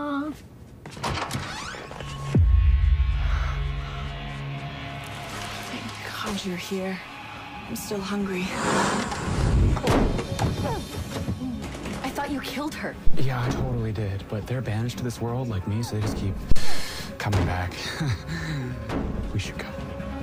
Thank God you're here. I'm still hungry. killed her. Yeah, I totally did. But they're banished to this world like me, so they just keep coming back. we should go.